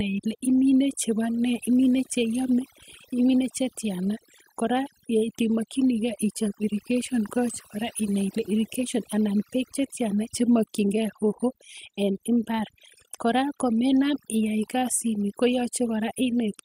ile imine chebo ne, imine cheame, imine chetiana. Kora yeit imakchinigei ichop irrigation koyachei kora inai ile irrigation anan beek chetiana chemakchingei hoho en mbar. Kora komenam iyai kasini koyachei kora inai